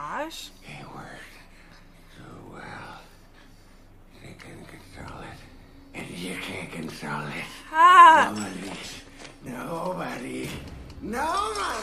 gosh. He worked so well. They can not it. And you can't control it. Ah. release. Nobody, nobody